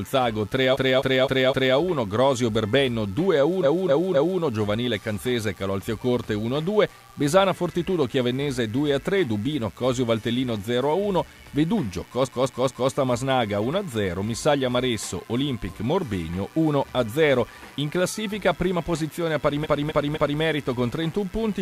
Dolzago 3 a 1, Grosio Berbenno 2 a 1, Giovanile Canzese, Calolzio Corte 1 a 2, Besana Fortitudo Chiavennese 2 a 3, Dubino, Cosio Valtellino 0 a 1, Veduggio, Costa Masnaga 1 a 0, Missaglia Maresso, Olympic Morbegno 1 a 0. In classifica prima posizione a pari merito con 31 punti